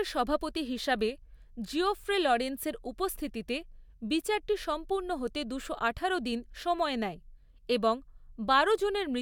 সভাপতি হিসাবে জিওফ্রে লরেন্সের উপস্থিতিতে, বিচারটি সম্পূর্ণ হতে দুশো আঠারো দিন সময় নেয় এবং বারো জনের